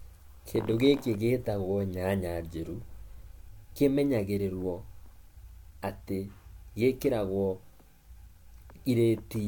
Kĩndu gĩkĩ gĩtagwo nyanya njeru, kĩmenyagĩrĩrwo ati gĩkĩragwo irĩti-inĩ